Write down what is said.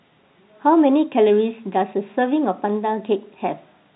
how many calories does a serving of Pandan Cake have